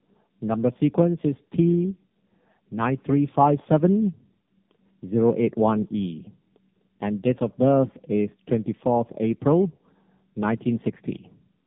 number sequence is T nine three five seven zero eight one E and date of birth is twenty fourth April nineteen sixty